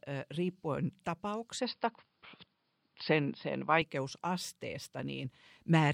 riippuen tapauksesta, sen, sen vaikeusasteesta niin